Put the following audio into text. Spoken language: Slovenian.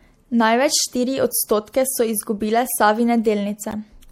Največ, štiri odstotke, so izgubile Savine delnice.